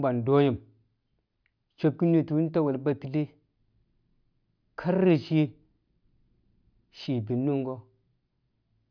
do̱yṵm so̱bki̱n tṵṵ nta we̱l Batile kar re̱ shiye shii bi̱nnṵng ko̱